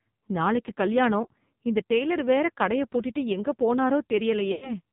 நாளைக்கு கல்யாணம், இந்த டெய்லர் வேற கடைய பூட்டிட்டு எங்க போனாரோ தெரியலையே.